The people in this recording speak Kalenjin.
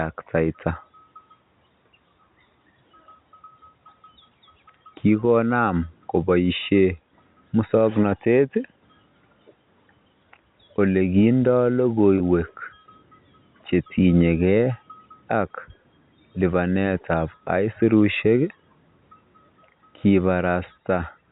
koyaktaita, kikonam koboishen muswoknotet olekindo lokoiwek chetinyeke ak libanetab aisurushek kibarasta